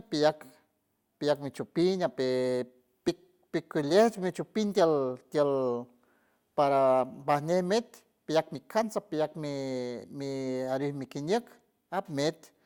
piyak piyak machupiña pi pik pikilields michupinds tiold tiold para bañen ments piyak mi cansa piyak mi mi arien mikiñej at men